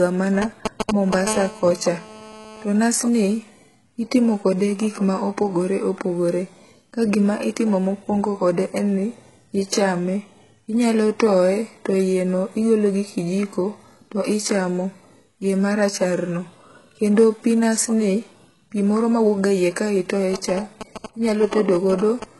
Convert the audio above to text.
mana Mombasa kocha. To nas ni, itimo kode gik ma opogore opogore, ka gima itimo mokwongo kode en ni ichame. Inyalo toye to iye no igolo gi kijiko, to ichamo, iye marachar no. Kendo pi nas ni, pi moro mawuok ga e iye ka itoye cha, inyalo tedo go